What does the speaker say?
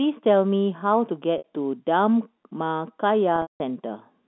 please tell me how to get to Dhammakaya Centre